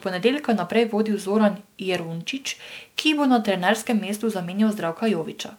ponedeljka naprej vodil Zoran Jerončič, ki bo na trenerskem mestu zamenjal Zdravka Joviča.